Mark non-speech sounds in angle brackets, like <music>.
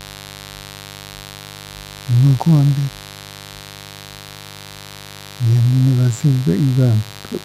nywa enkombe <unintelligible>